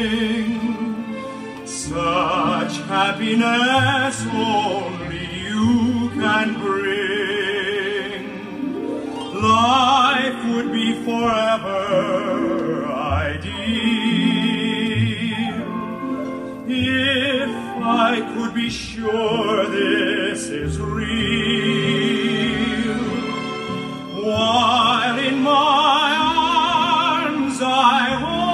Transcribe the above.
Such happiness, oh, would be forever ideal. If I could be sure this is real, while in my arms I